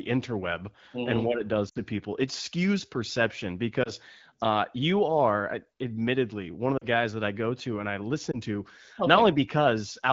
interweb mm-hmm. and what it does to people. It skews perception because uh, you are admittedly one of guys that I go to and I listen to, okay. not only because